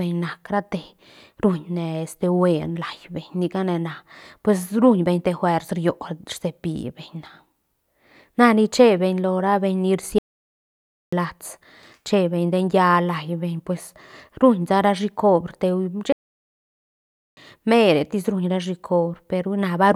nac rate ruñ ne este buen lai beñ ni ca ne na pues ruñ beñ te fuers riö cepíbeñ na na ni cheben lo ra beñ rsia lats che beñ den llä lai beñ pues run sa rashi cobr teu sheta meretis ruñ rashi cobr per hui na ba